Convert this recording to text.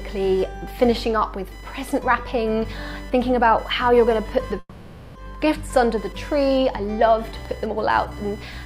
frantically finishing up with present wrapping, thinking about how you're going to put the gifts under the tree. I love to put them all out and